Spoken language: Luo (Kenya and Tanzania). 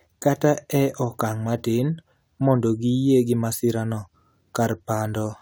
kata e okang' matin mondo giyie gi masirano kar pando